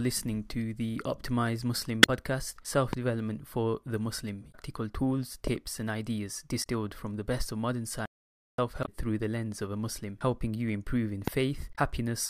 listening to the Optimized Muslim podcast, self development for the Muslim, practical tools, tips, and ideas distilled from the best of modern science self help through the lens of a Muslim, helping you improve in faith, happiness,